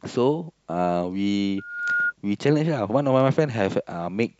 so uh we we challenge lah one of my friend have uh make